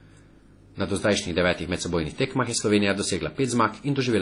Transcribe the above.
Na dozdajšnjih devetih medsebojnih tekmah je Slovenija dosegla pet zmag in doživela